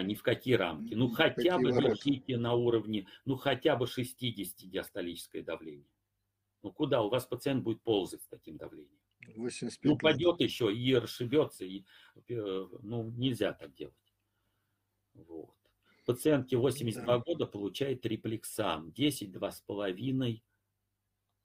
ни в какие рамки. Ну, хотя бы ворота. держите на уровне, ну, хотя бы 60 диастолическое давление. Ну, куда? У вас пациент будет ползать с таким давлением. 85 ну, упадет еще и расшибется. И, э, ну, нельзя так делать. Вот. Пациентке 82 да. года получает триплексан, 10, 2,5